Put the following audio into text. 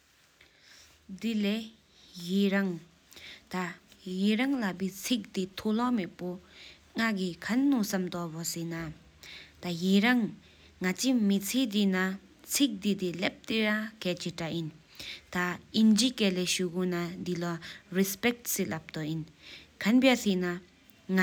ང་ཆ་ཁ་ན་ར་འགྱུ་རུང་མེ་དགེམ་བོ་ཉམ་ཅི་ཁ་ལ་པ་རུང་དེ་ལེ་ཡ་ཆུང་བོ་ཉམ་ཅི་ཁ་ལ་པ་རུང་ང་ཆ་གི་དི་ཧེ་རང་དེ་ལོ་དི་ལེམ་ཕྱ་ཏི་བེཆེ་ཕྱ་གུ།